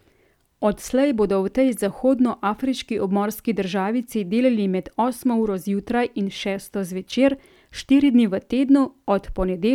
Odslej bodo v tej zahodnoafriški obmorski državici delali med osmo uro zjutraj in šesto zvečer, štiri dni v tednu, od ponedeljka